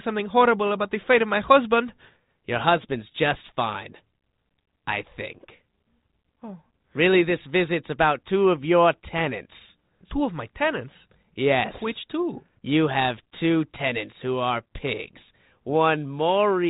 something horrible about the fate of my husband. Your husband's just fine. I think. Oh. Really, this visit's about two of your tenants. Two of my tenants? Yes. Which two? You have two tenants who are pigs. One Maurice